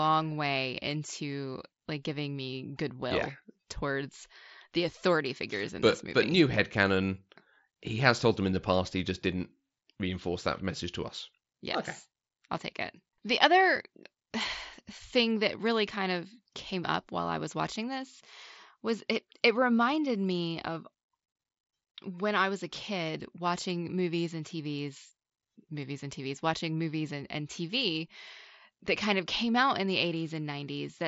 long way into like giving me goodwill yeah. towards the authority figures in but, this movie. But new headcanon, he has told them in the past he just didn't reinforce that message to us. Yes. Okay. I'll take it. The other thing that really kind of came up while I was watching this was it it reminded me of when I was a kid watching movies and TVs, movies and TVs, watching movies and, and TV that kind of came out in the 80s and 90s, that